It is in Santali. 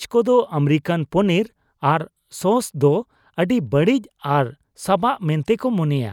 ᱠᱚᱫᱚ ᱟᱢᱮᱨᱤᱠᱟᱱ ᱯᱚᱱᱤᱨ ᱟᱨ ᱥᱚᱥ ᱫᱚ ᱟᱹᱰᱤ ᱵᱟᱹᱲᱤᱡ ᱟᱨ ᱥᱟᱵᱟᱜ ᱢᱮᱱᱛᱮ ᱠᱚ ᱢᱚᱱᱮᱭᱟ